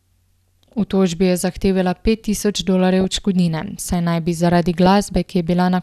V tožbi je zahtevala pet tisoč dolarjev odškodnine, saj naj bi zaradi glasbe, ki je bila na